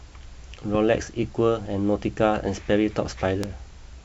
Rolex Equal and Nautica and Sperry Top Sider